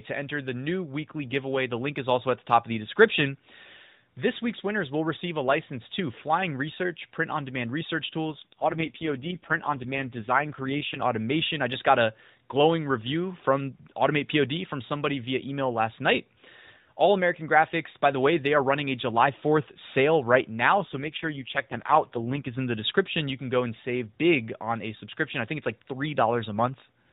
to enter the new weekly giveaway. The link is also at the top of the description. This week's winners will receive a license to Flying Research, print on demand research tools, Automate POD, print on demand design creation automation. I just got a glowing review from Automate POD from somebody via email last night. All American Graphics, by the way, they are running a July 4th sale right now, so make sure you check them out. The link is in the description. You can go and save big on a subscription. I think it's like $3 a month.